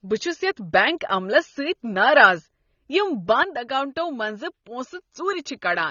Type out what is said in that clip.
بہٕ چھس یتھ بینک عملس سۭتۍ ناراض یم بند اکاونٹو منٛز پونسہٕ ژورِ چھ کڑان۔